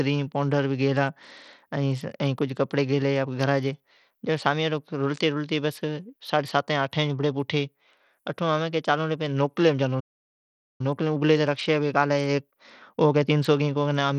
کریم، پائونڈر ائین گھرا جی کپڑی گیلی۔ اٹھو رلتی رلتی سامی جی آتھین بجی بڑی پوٹھی۔ چالون لی نوکلیم، ابھلی ھتی پچھی رکشی آلی او کی تین سو روپئی گیئین